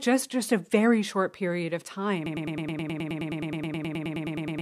just just a very short period of time.